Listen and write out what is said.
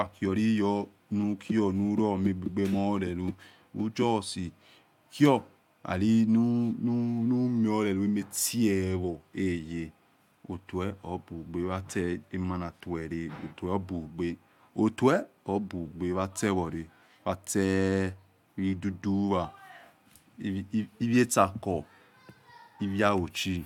huwakhioliyonuro mieegbegbemor relu nu just kluo lalinunu miolelumhetiowor heyo otuel obugbe wa tse wamannatuel re obugbe otuel obugbe wa tse idudu wa ihia etsako ivia auchi